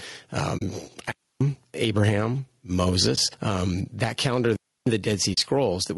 um, Adam, Abraham, Moses. Um, that calendar the Dead Sea Scrolls that